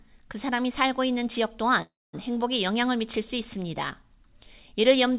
그 사람이 살고 있는 지역 또한 행복에 영향을 미칠 수 있습니다. 이를 염두에